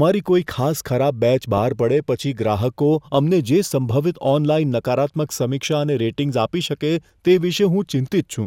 અમારી કોઈ ખાસ ખરાબ બેચ બહાર પડે પછી ગ્રાહકો અમને જે સંભવિત ઓનલાઈન નકારાત્મક સમીક્ષા અને રેટિંગ્સ આપી શકે, તે વિષે હું ચિંતિત છું.